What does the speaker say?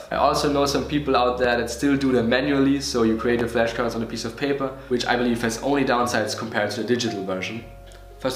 I also know some people out there that still do them manually, so you create your flashcards on a piece of paper, which I believe has only downsides compared to the digital version. First